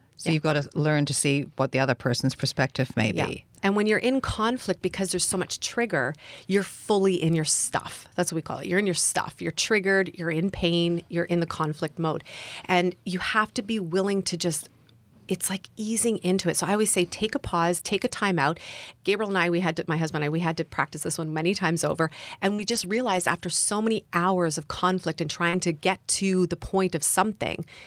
So yeah. you've got to learn to see what the other person's perspective may yeah. be. And when you're in conflict, because there's so much trigger, you're fully in your stuff. That's what we call it. You're in your stuff. You're triggered, you're in pain, you're in the conflict mode. And you have to be willing to just it's like easing into it. So I always say, take a pause, take a time out. Gabriel and I, we had to, my husband and I, we had to practice this one many times over. And we just realized after so many hours of conflict and trying to get to the point of something,